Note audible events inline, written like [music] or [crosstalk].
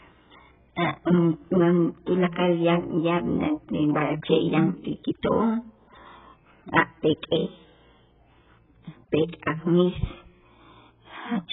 A' [unintelligible] tulakal ya- yaab' [unintelligible] inb'a'alche' yan ti kito'on a' pek'ej a' pek', ajmis jach